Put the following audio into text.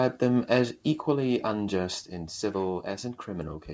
them as "equally unjust in civil as in criminal